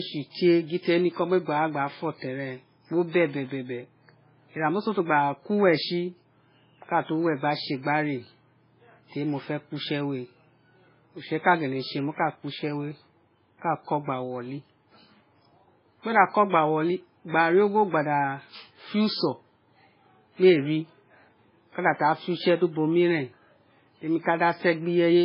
isi urun tie a gill ni ko owun re se ti wa gba fi fene mo be be be ira mo so te gba ku loe si mo ka kpe uwe gba se gba re teri mo te ko use we oritse ka rele se mo ka ko use we mo ka ko gbe woli mo gba da so gba bolu gba ri ogho gba da fe uso mee ri mi ka datu re de use ni ubo mire woli mo gba da ko gba woli gbari ogho gba da fe uso mee ri mo ka datu ra fe use ni ubo miren de mi ka da se gbe ireye